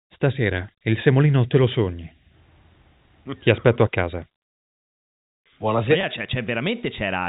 Stasera il semolino te lo sogni. Ti aspetto a casa. Buonasera. C'è, c'è veramente c'era,